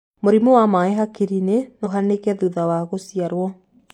Mũrimũ wa maĩ hakiri-inĩ no ũhanĩke thutha wa gũciarwo.